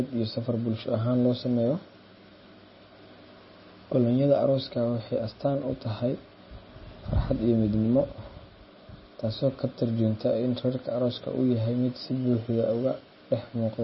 iyo safar bulsho ahaan loo sameeyo. Kolonyada arooska waxay astaan u tahay farxad iyo midnimo, taasoo ka tarjunta in reerka arooska uu yahay mid si buuxda uga dhex muuqda